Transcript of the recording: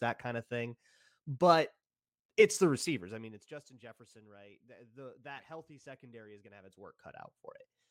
that kind of thing. But it's the receivers. I mean, it's Justin Jefferson, right? The, the that healthy secondary is going to have its work cut out for it.